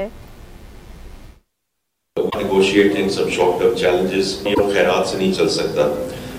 है negotiating some short-term challenges. We